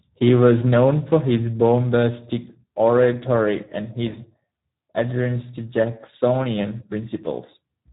He was known for his bombastic oratory and his adherence to Jacksonian principles.